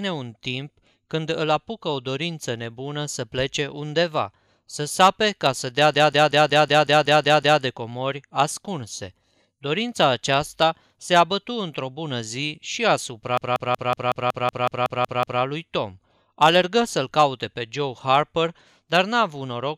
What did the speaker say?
un timp când îl apucă o dorință nebună să plece undeva, să sape ca să dea de comori ascunse. Dorința aceasta se abătu într-o bună zi și asupra lui Tom. Alergă să-l caute pe Joe Harper, dar n-a avut noroc